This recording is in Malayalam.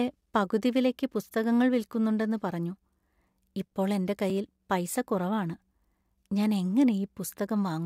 പകുതി വിലയ്ക്ക് പുസ്തകങ്ങൾ വില്ക്കു‍ന്നുണ്ടെന്നു പറഞ്ഞു. ഇപ്പോൾ എന്‍റെ കൈയിൽ പൈസ കുറവാണ്, ഞാൻ എങ്ങനെ ഈ പുസ്തകം വാങ്ങും